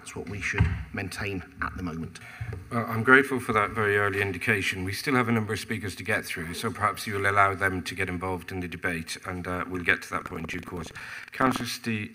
that's what we should maintain at the moment. I'm grateful for that very early indication. We still have a number of speakers to get through, so perhaps you will allow them to get involved in the debate, and uh, we'll get to that point in due course. Councillor St